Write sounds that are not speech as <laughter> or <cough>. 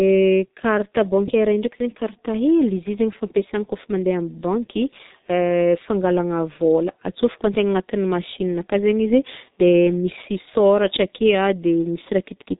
<hesitation> Carte bancaire igny ndraiky zegny, carte hely izy i zegny fampiasaigny izy kaofa mande amy banky, <hesitation> fangalagna vôla, atsofokintegna agnatin'ny machine aka zegny izy de <hesitation> misy soratra ake de misy raha